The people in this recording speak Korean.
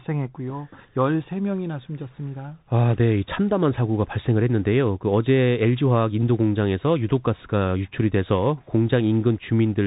발생했고요. 13명이나 숨졌습니다. 아, 네. 참담한 사고가 발생을 했는데요. 그 어제 LG화학 인도 공장에서 유독가스가 유출이 돼서 공장 인근 주민들